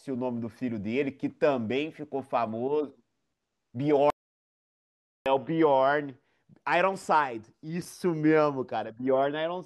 o nome do filho dele, que também ficou famoso. Bjorn, É o Bjorn. Ironside. Isso mesmo, cara. Bjorn